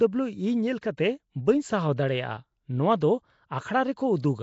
W ᱤ ᱧᱮᱞ ᱠᱟᱛᱮ ᱵᱟᱹᱧ ᱥᱟᱦᱟᱣ ᱫᱟᱲᱮᱭᱟᱜᱼᱟ ᱾ ᱱᱚᱣᱟ ᱫᱚ ᱟᱠᱷᱲᱟ ᱨᱮᱠᱚ ᱩᱫᱩᱜᱟ